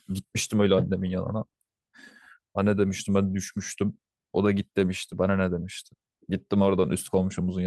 Gitmiştim öyle annemin yanına. Anne demiştim ben düşmüştüm. O da git demişti. Bana ne demişti. Gittim oradan üst komşumuzun